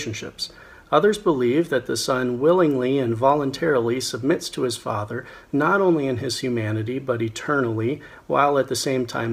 relationships. Others believe that the Son willingly and voluntarily submits to his Father, not only in his humanity, but eternally, while at the same time